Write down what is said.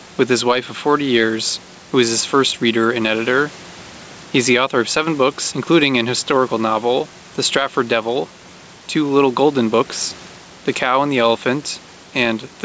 with his wife of 40 years, who is his first reader and editor. He's the author of seven books, including an historical novel, The Stratford Devil, two little golden books, The Cow and the Elephant, and The